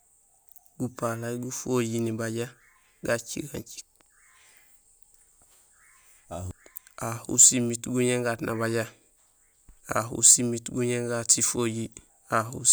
Gupalay gufojiir nibajé gacigaam cik: ahu simiit guñéén gaat nabajé, ahu simiit guñéén gaat sifojiir, ahu